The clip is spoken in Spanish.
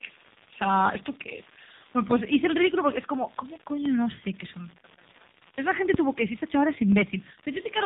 es? O sea, ¿esto qué es? Bueno, pues hice el ridículo porque es como, ¿cómo coño no sé qué son las tetas gallegas? O sea, esa gente tuvo que decir, esta chavala es imbécil. O sea, yo sé que a lo